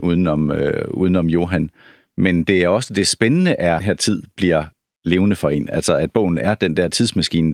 udenom, øh, udenom Johan. Men det er også det spændende er, her tid bliver levende for en. Altså, at bogen er den der tidsmaskine,